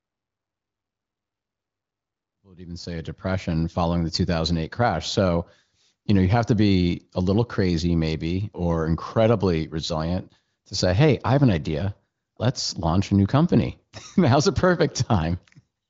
worst recessions. Some people would even say a depression following the 2008 crash. So, you know, you have to be a little crazy, maybe, or incredibly resilient to say, hey, I have an idea. Let's launch a new company. Now's a perfect time.